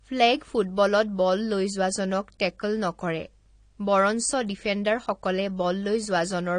flag ফুটবলত বল লৈ যোৱাজনক টেকল নকৰে; বৰঞ্চ ডিফেণ্ডাৰসকলে বল লৈ যোৱাজনৰ